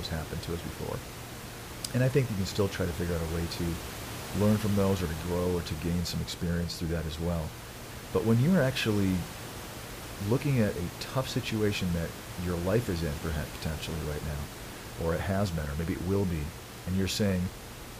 happen to us before. And I think you can still try to figure out a way to learn from those or to grow or to gain some experience through that as well. But when you are actually looking at a tough situation that your life is in, perhaps potentially right now, or it has been, or maybe it will be, and you're saying,